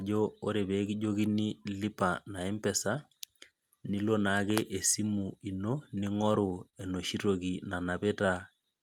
Ajo ore pee kijokini lipa na mpesa nilo naake esimu eno ning'oru enoshi toki nanapita